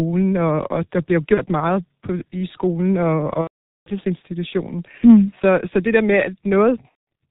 skolen, og, og der bliver jo gjort meget på, i skolen og, og, fritidsinstitutionen. Mm. Så, så det der med, at noget